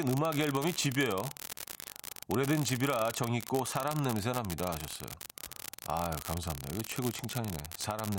음악 앨범이 집이에요. 오래된 집이라 정있고 사람 냄새 납니다 하셨어요. 아유 감사합니다. 이거 최고 칭찬이네. 사람